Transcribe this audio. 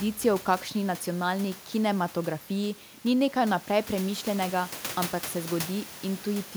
tradicijo v kakšni nacionalni kinematografiji ni nekaj vnaprej premišljenega, ampak se zgodi intuitivno.